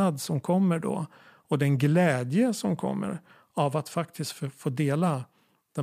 som kommer då och den glädje som kommer av att faktiskt få dela de